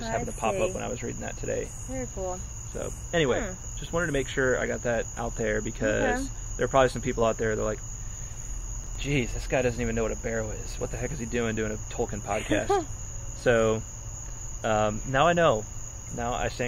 oh, I happened to see. pop up when I was reading that today. Very cool. So anyway, hmm. just wanted to make sure I got that out there because okay. there are probably some people out there that are like, "Geez, this guy doesn't even know what a barrow is. What the heck is he doing doing a Tolkien podcast?" so um, now I know. Now I stand